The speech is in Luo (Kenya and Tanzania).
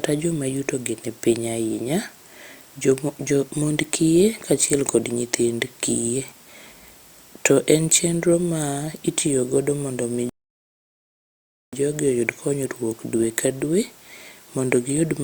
kata joma yutogi ni piny ahinya, mond kiye kaachiel kod nyithind kiye. To en chenro ma itiyogodo mondo omi jogi oyud konyruok dwe ka dwe mondo giyud